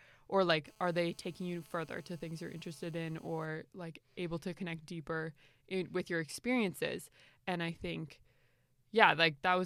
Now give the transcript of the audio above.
or like are they taking you further to things you're interested in or like able to connect deeper in, with your experiences and i think yeah like that was